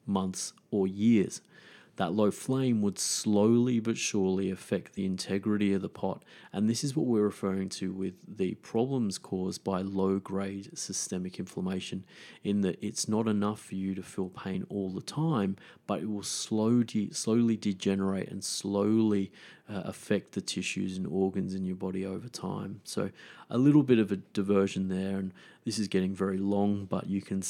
months, or years that low flame would slowly but surely affect the integrity of the pot, and this is what we're referring to with the problems caused by low grade systemic inflammation, in that it's not enough for you to feel pain all the time, but it will slowly, slowly degenerate and slowly uh, affect the tissues and organs in your body over time. So, a little bit of a diversion there, and this is getting very long, but you can